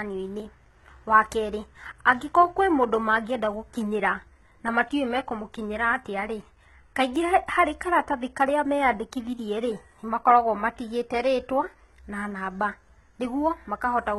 mũcamanio-inĩ. Wa kerĩ, angĩkorwo kwĩ mũndũ mangĩenda gũkinyĩra, na matiũĩ mekũmũkinyĩra atĩa rĩ, kaingĩ harĩ karatathi karĩa meandĩkithirie rĩ, nĩ makoragwo matigĩte rĩtwa, na namba, nĩguo makahota